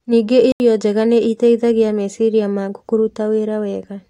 Ningĩ irio njega nĩ iteithagia meciria maku kũruta wĩra wega.